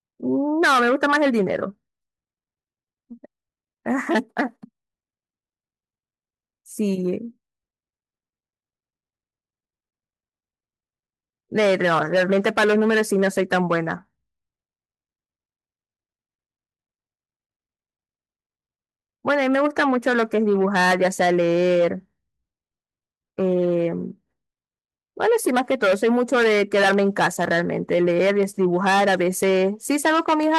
No, me gusta más el dinero. Sí, eh, no, realmente para los números sí no soy tan buena. Bueno, a mí me gusta mucho lo que es dibujar, ya sea leer, eh, Bueno, sí, más que todo, soy mucho de quedarme en casa realmente, leer, es dibujar, a veces sí salgo con mis